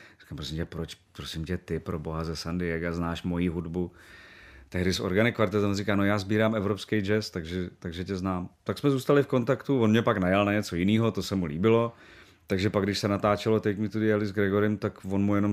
Říkám, prosím tě, proč, prosím tě, ty pro boha ze San jak znáš moji hudbu? Tehdy z Organic on říká, no já sbírám evropský jazz, takže, takže tě znám. Tak jsme zůstali v kontaktu, on mě pak najal na něco jiného, to se mu líbilo. Takže pak, když se natáčelo Take Me to the Alice Gregorem, tak on mu jenom